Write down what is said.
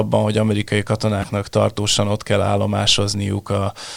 abban, hogy amerikai katonáknak tartósan ott kell állomásozniuk a